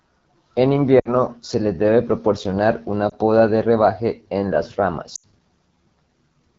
En invierno se les debe proporcionar una poda de rebaje en las ramas.